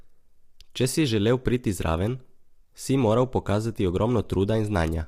Če si želel priti zraven, si moral pokazati ogromno truda in znanja.